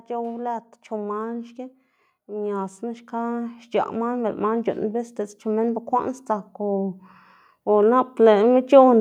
c̲h̲ow lëd chu man xki; miasna xka xc̲h̲aꞌ man ber lëꞌ man c̲h̲uꞌnn bis diꞌltsa chu minn bekwaꞌn sdzak o o nap lëꞌma c̲h̲ondu